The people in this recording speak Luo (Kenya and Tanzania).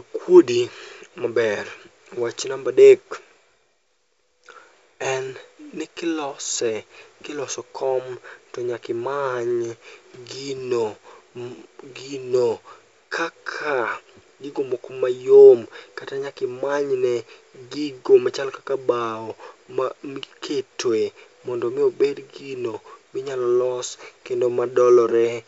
okuodi maber. Wach nambadek, en ni kilose, kiloso kom to nyakimany gino, gino kaka gigo moko mayom. Kata nyakimanyne gigo machal kaka bao miketoe mondomi obed gino minyalo los kendo madolore